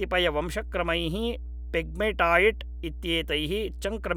कतिपयवंशक्रमैः pegmatite इत्येतैः